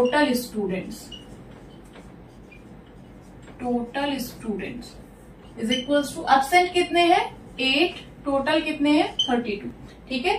total students total students is equals to absent कितने हैं eight total कितने हैं थर्टी टू ठीक है